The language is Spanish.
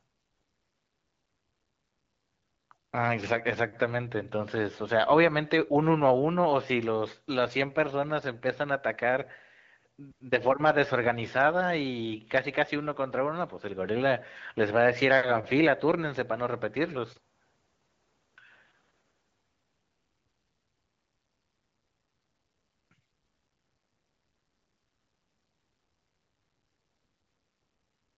Ah, exac- exactamente. Entonces, o sea, obviamente un uno a uno, o si los, las 100 personas empiezan a atacar de forma desorganizada y casi casi uno contra uno, pues el gorila les va a decir hagan fila, túrnense para no repetirlos.